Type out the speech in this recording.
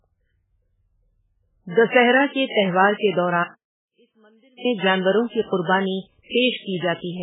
دسہرہ کے تہوار کے دوران اس مندر میں جانوروں کی قربانی پیش کی جاتی